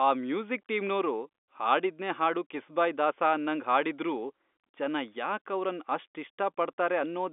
ಆ ಮ್ಯೂಸಿಕ್ ಟೀಮ್ನೋರು ಹಾಡಿದ್ನೇ ಹಾಡು ಕಿಸ್ಬಾಯ್ ದಾಸ ಅನ್ನಂಗ್ ಹಾಡಿದ್ರೂ ಜನ ಯಾಕ್ ಅವ್ರನ್ ಅಷ್ಟಿಷ್ಟ ಪಡ್ತಾರೆ ಅನ್ನೋದೆ